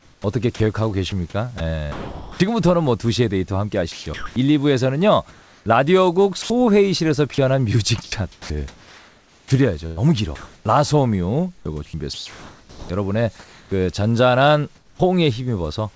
어떻게 계획하고 계십니까? 에, 예, 지금부터는 뭐 2시에 데이트 함께 하시죠 1, 2부에서는요 라디오국 소회의실에서 피어난 뮤직 차트 줄여야죠 너무 길어 라소뮤 요거 준비했습니다 자 여러분의 그 잔잔한 호응에 힘입어서